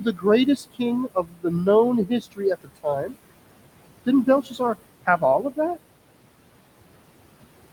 the greatest king of the known history at the time? Didn't Belshazzar have all of that?